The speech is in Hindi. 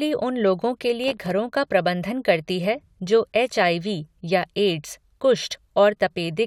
उन लोगों के लिए घरों का प्रबंधन करती है जो एच आई वी या एड्स, कुष्ठ और तपेदिक